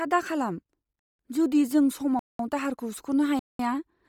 दाखालाम। जुदि जों समाव दाहारखौ सुख'नो हाया,